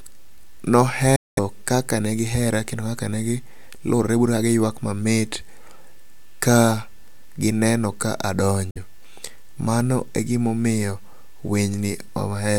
nohero kaka negi hera kendo kaka negi lworre buta kagiywak mamit ka gineno ka adonjo. Mano e gimomio winy ni oh